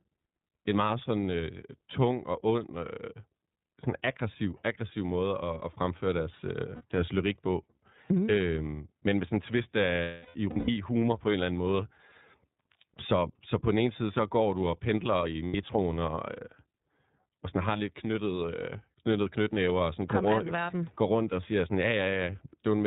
en meget sådan øh, tung og ond, øh, sådan aggressiv, aggressiv måde at, at fremføre deres, øh, deres lyrik på Mm. Øh, men med sådan en twist af ironi, humor på en eller anden måde. Så, så på den ene side, så går du og pendler i metroen og, øh, og sådan har lidt knyttet, øh, knyttet knytnæver og sådan går rundt, går rundt og siger sådan, ja, ja, ja, don't